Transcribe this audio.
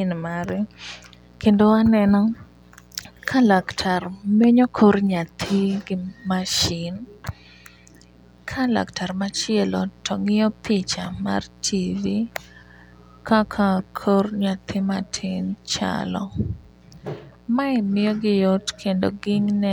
min mare kendo aneno ka laktar menyo kor nyathi gi mashin ka laktar machielo to ng'iyo picha mar tivi kaka kor nyathi matin chalo . Mae miyo gi yot kendo gineno